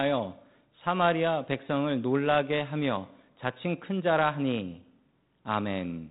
행하여 사마리아 백성을 놀라게 하며 자칭 큰 자라 하니 아멘.